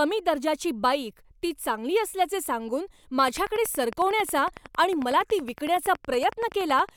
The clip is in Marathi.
कमी दर्जाची बाईक, ती चांगली असल्याचे सांगून माझ्याकडे सरकवण्याचा आणि मला ती विकण्याचा प्रयत्न केला